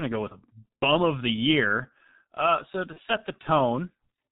going to go with bum of the year. Uh, so to set the tone,